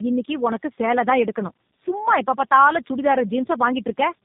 இன்னிக்கு உனக்கு சேல தான் எடுக்கணும், சும்மா எப்ப பாத்தாலும் சுடிதாரும் ஜீன்சும் வாங்கிட்டுருக்க.